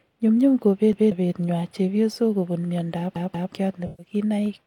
Nyumnyum kobeet sabeet nywa chebyosok kobun miondo ab mogongiat nebo kinaik